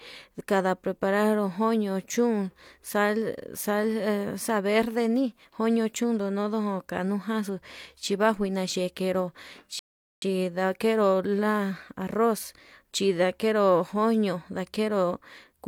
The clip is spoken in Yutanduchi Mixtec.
kada preparado koño chún sal sal de taverde nii koño chun ndono ndojo kanuu jaxuu chí vanguina xhekeró chindakero la'a arroz xhi ndakero koño ndakero